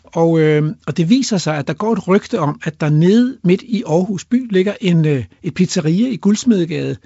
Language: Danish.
og, øh, og det viser sig, at der går et rygte om, at der nede midt i Aarhus by ligger en, øh, et pizzeria i Guldsmedegade